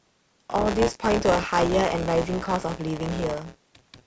all these point to A higher and rising cost of living here